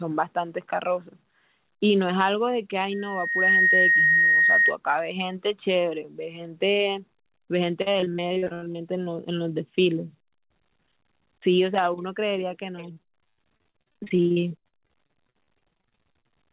son bastantes carrozas. Y no es algo de que, ay, no, va pura gente X. No, o sea, tú acá ves gente chévere, ves gente, ves gente del medio realmente en, lo- en los desfiles. Sí, o sea, uno creería que no. Sí,